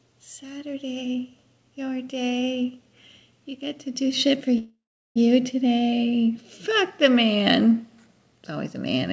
Saturday, your day. You get to do shit for you today. Fuck the man. It's always a man,